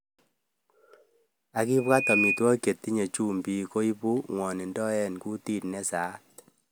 Akipwat, amitwogik chetindoi chumbik koipu ng'wonindo eng kutit ne saat